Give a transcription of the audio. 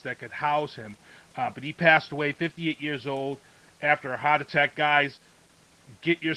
that could house him. Uh, but he passed away, 58 years old, after a heart attack. Guys, get your